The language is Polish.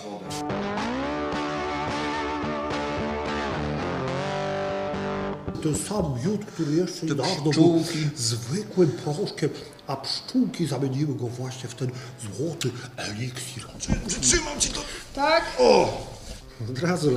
wodę. Ten sam miód, który jeszcze dawno był zwykłym proszkiem, a pszczółki zamieniły go właśnie w ten złoty eliksir. Trzymam ci to! Tak? O! Od razu